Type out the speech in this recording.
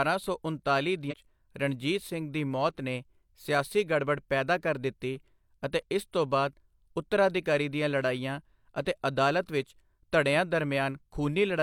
ਸੌ ਉਣਤਾਲੀ ਦੀਆਂ ਵਿੱਚ ਰਣਜੀਤ ਸਿੰਘ ਦੀ ਮੌਤ ਨੇ ਸਿਆਸੀ ਗੜਬੜ ਪੈਦਾ ਕਰ ਦਿੱਤੀ ਅਤੇ ਇਸ ਤੋਂ ਬਾਅਦ ਉੱਤਰਾਧਿਕਾਰੀ ਦੀਆਂ ਲੜਾਈਆਂ ਅਤੇ ਅਦਾਲਤ ਵਿੱਚ ਧੜਿਆਂ ਦਰਮਿਆਨ ਖੂਨੀ ਲੜਾਈ